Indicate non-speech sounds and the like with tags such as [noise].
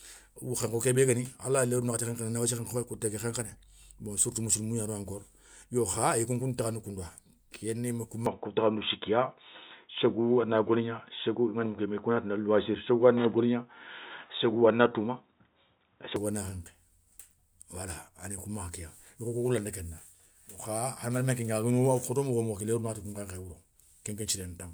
ou khenkho ké bé guéni a lawa lérnou nakhati khenkhéné a na wassé kouté ké khenkhéné. Bon surtout missilmo gnanoye encore. Yo kha i kou nkounda takhandi koundouwa, kiyé ni makha kou takhandou sikkiya, ségou a na goligna ségou ngana moukéy [hesitation] ségou ana goligna, ségou ana touma ségou ana khénkhé. wala ani kou maha kéya [hesitation] kha [hesitation] a ga khoto mokho mokho sou lérni nakhati a na nkhawa na nkhekhé wouro ken nke nthirégnani taŋa